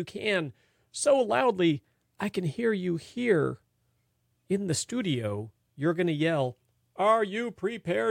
can, so loudly I can hear you here in the studio. You're going to yell, are you prepared